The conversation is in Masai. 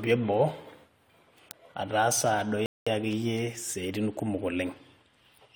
eboo ataasa doi akeyie isiaitin kumok oleng